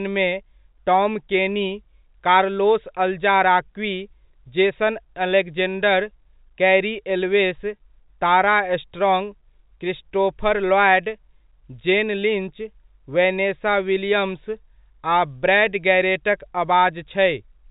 Tom Kenny, Carlos Alazraqui, Jason Alexander, Cary Elwes, Tara Strong, Christopher Lloyd, Jane Lynch, Vanessa Williams, आ Brad गैरेटक अबाज छै।